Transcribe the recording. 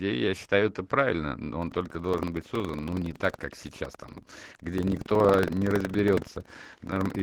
идее, я считаю это правильно. Он только должен быть создан, ну, не так, как сейчас там, где никто не разберется из